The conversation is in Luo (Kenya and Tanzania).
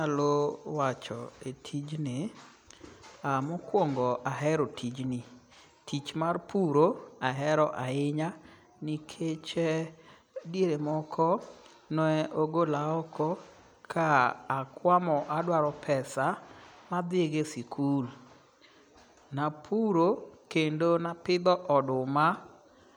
manyalo wacho e tijni, mokwongo ahero tijni. Tich mar puro ahero ahinya nikech diere moko ne ogola oko ka akwamo adwaro pesa madhi go e sikul. Napuro kendo napidho oduma